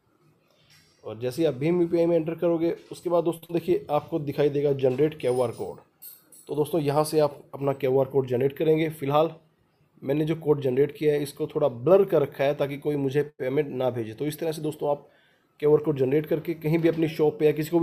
और जैसे ही आप भीम यू में एंटर करोगे उसके बाद दोस्तों देखिए आपको दिखाई देगा जनरेट क्यू आर कोड तो दोस्तों यहाँ से आप अपना क्यू आर कोड जनरेट करेंगे फ़िलहाल मैंने जो कोड जनरेट किया है इसको थोड़ा ब्लर कर रखा है ताकि कोई मुझे पेमेंट ना भेजे तो इस तरह से दोस्तों आप क्यू आर कोड जनरेट करके कहीं भी अपनी शॉप पे या किसी को भी